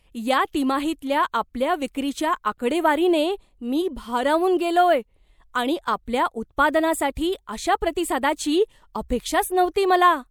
या तिमाहीतल्या आपल्या विक्रीच्या आकडेवारीने मी भारावून गेलोय आणि आपल्या उत्पादनासाठी अशा प्रतिसादाची अपेक्षाच नव्हती मला.